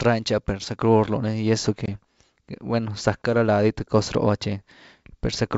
ranch per zackruu ru rlu i y eso que, bueno zack k ara lady gy th costo roh per zack